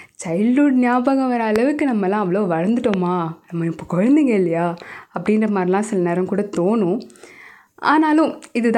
childhood ஞாபகம் வர அளவுக்கு நம்மலாம் அவ்வளோ வளர்ந்துட்டோமா நம்ம இப்போ குழந்தைங்க இல்லையா அப்படின்ற மாதிரிலாம் சில நேரம் கூட தோணும் ஆனாலும் இதுதான்